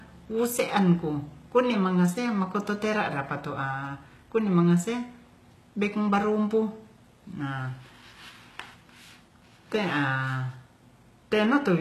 wuseanku kunnimangase makototera rapa'to'a kunimangase bekeng barumpu a te'a te'no